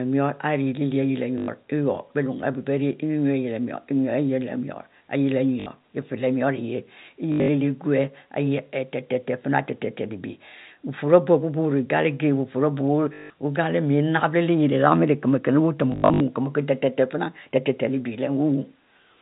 murro ihieh kie mie, lyieh, eyurro bie lumi ihieh leh nyiro-ifieh leh murro iyele leh egu ihieh ari teh-teh fiena, teh teh leh bie bufurro bie rie gle-ghieh, bufurro wu gle mie nap lyieh ileh ilanne leh biu fien obiu mie teh-tehieh fiena teh-tehieh leh biuie, lyieh leh mihie